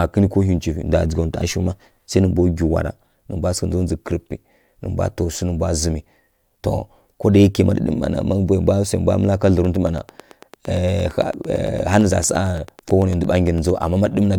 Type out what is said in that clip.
makǝnǝ ko hi ncufǝ ndwa dzǝgha ntwa shiw mma sai nǝ mbwa ggyi wura nǝ mbwa sǝghǝ ndzondzǝ kǝrǝpǝ nǝ taw swi nǝ mbwa zǝmǝ ko da yake mma sai mbwa mǝla ka dlarntǝ mma na harǝ nǝ za saˈa kowanai ndu ɓa nggyi ndzaw ama má ɗǝɗǝmǝ na